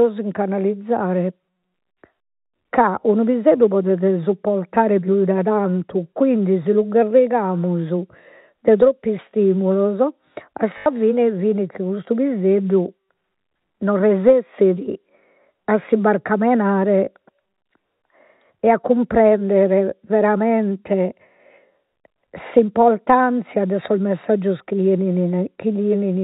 los incanalizzare, ca unu piseddu podet supportare pius de tantu, quindi si lu garrigamus de troppu istimulos, a sa fine finit chi custu piseddu non resessit a si barcamenare, e a cumprender veramente s'impoltanscia de sos messaggios chi li 'enin chi li 'enin